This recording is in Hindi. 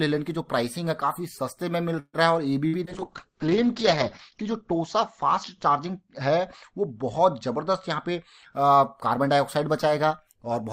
लेलैंड की जो प्राइसिंग है काफ़ी सस्ते में मिल रहा है और एबीबी ने जो क्लेम किया है कि जो टोसा फास्ट चार्जिंग है वो बहुत ज़बरदस्त यहाँ पे कार्बन डाइऑक्साइड बचाएगा और